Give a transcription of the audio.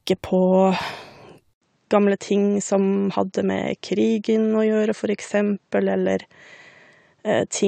på gamle ting som hadde med krigen å gjøre, for eksempel, eller ting...